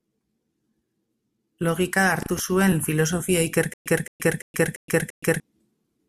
Logika hartu zuen filosofia-ikerketa